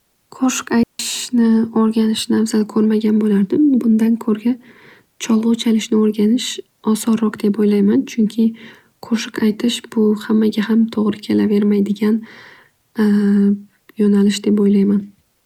Qo'shiq aytishni o'rganishni afzal ko'rmagan bo'lardim. Undan ko'ra cholg'u chalishni o'rganish osonroq deb o'ylayman. Chunki qo'shiq aytish bu hammaga ham tog'ri kelmaydigan yo'nalish deb o'ylamayman.